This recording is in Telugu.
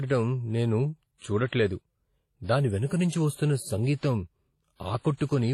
ఆడటం నేను చూడట్లేదు. దాని వెనుక నుంచి వస్తున్న సంగీతం ఆకట్టుకొని